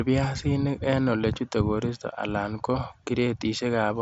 biaisnik en olechute koristo alan ko kiretisiekab bokoinik